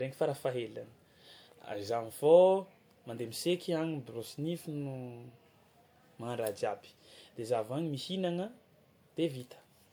farafahahelany, a za mifôha mandeha misaiky agny miborosy no magnano raha jiaby de za avy any mihinagna de vita.